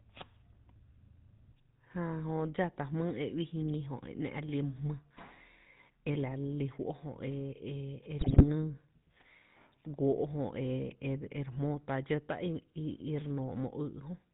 jää jö dxátá’ jmyy e uíí jiñi e ‘ná’ re lí my jmýý e la re li fó’ jö e li ngýý guóó’ jö ere jmóó ta dxó tá’ i re jmóo ‘mo ýý jö,